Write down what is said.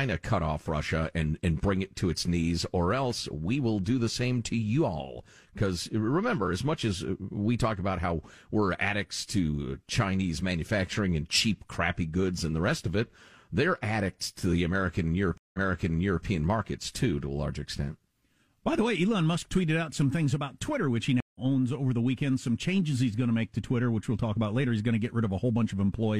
cut off Russia and, and bring it to its knees, or else we will do the same to you all. Because remember, as much as we talk about how we're addicts to Chinese manufacturing and cheap, crappy goods and the rest of it, they're addicts to the American and European markets too, to a large extent. By the way, Elon Musk tweeted out some things about Twitter, which he now owns over the weekend. Some changes he's going to make to Twitter, which we'll talk about later. He's going to get rid of a whole bunch of employees